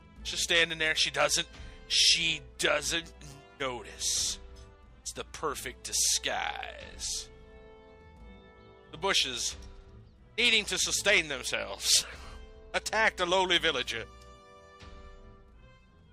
She's standing there. She doesn't. She doesn't notice. It's the perfect disguise. The bushes, needing to sustain themselves, attacked a lowly villager.